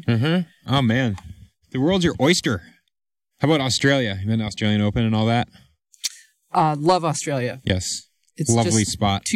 Uh-huh. Oh man, the world's your oyster. How about Australia? You been to Australian Open and all that? Uh, love Australia. Yes, it's lovely spot. Too